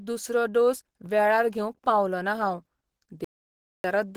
दुसरो डोस वेळार घेवंक पावलोंना हांव. रद्द